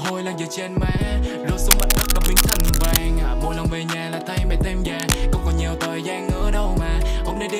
hôi lan dài trên má rơi xuống mặt đất đã biến thành vàng à, mỗi lần về nhà là thấy mẹ thêm già không còn nhiều thời gian